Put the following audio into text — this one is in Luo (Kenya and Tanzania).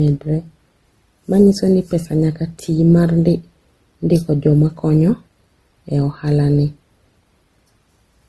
medre manyisoni pesa nyaka ti mar ndiko joma konyo e ohalani.